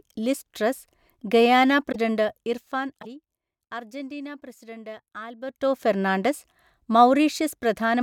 Liz Truss, Guyana president Irfaan Ali, Argentina president Alberto Fernandez, Mauritius പ്രധാനമന്ത്രി